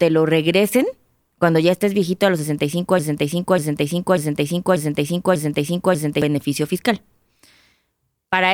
te lo regresen, cuando ya estés viejito a los 65 beneficio fiscal. Para